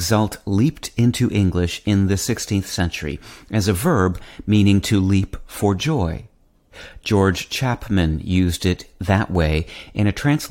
exult leaped into English in the 16th century as a verb meaning to leap for joy. George Chapman used it that way in a translation